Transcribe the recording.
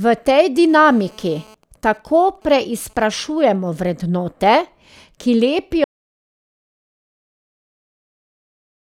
tej dinamiki tako preizprašujemo vrednote, ki lepijo